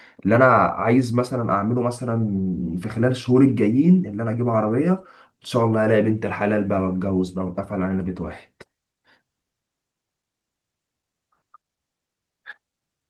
اللي أنا عايز مثلا أعمله مثلا في خلال الشهور الجايين اللي أنا أجيب عربية إن شاء الله ألاقي بنت الحلال بقى وأتجوز بقى وأتقفل علينا بيت واحد